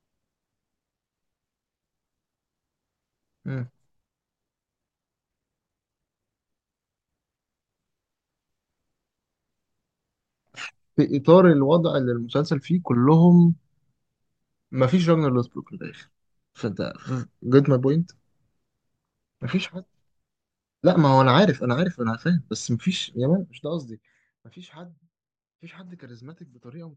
مم. في إطار الوضع اللي المسلسل فيه كلهم مفيش راجنر لوسبروك في الآخر فانت جيت ماي بوينت مفيش حد لا ما هو انا عارف انا عارف انا فاهم بس مفيش يا مان مش ده قصدي مفيش حد مفيش حد كاريزماتيك بطريقه